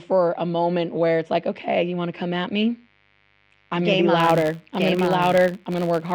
for a moment where it's like, okay, you want to come at me? I'm Game gonna be louder. On. I'm Game gonna be on. louder. I'm gonna work